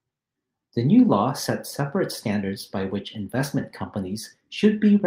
The new law set separate standards by which investment companies should be